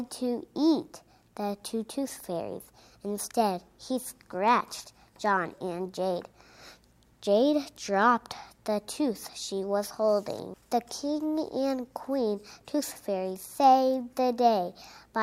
to eat the two tooth fairies. Instead, he scratched Jon and Jade. Jade dropped the tooth she was holding. The king and queen tooth fairies saved the day by